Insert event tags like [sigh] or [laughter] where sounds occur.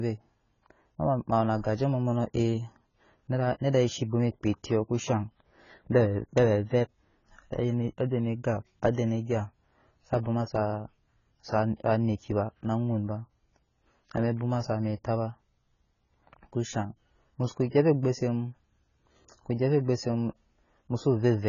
ma ma we na agaje abɔbɔno e nada nada esi bwoma kpaa etiɔ ku shad bɛ bɛ bwoma kpaa etiɔ ku shad be be we avep ayen ne a denne aga aden egya sa bwom saa saa neki na ŋun ba avɛɛ be bwlo ma zaa [unintelligible] taba kushaŋ mu soko gyɛp pe egbuse mu gyɛp pe gbuse mu mu soo vep